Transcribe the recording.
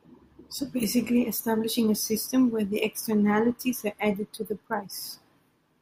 So basically establishing a system where the externalities are added to the price.